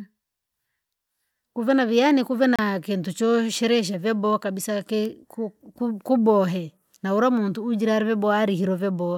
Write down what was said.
Kuvena viani kuvena kindichoshere ve boha kabisa ke ku- ku bohe. Naura muntu unjire ve boha arikire ve boha.